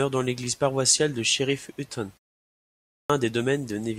dans l'église paroissiale de Sheriff Hutton, l'un des domaines des Neville.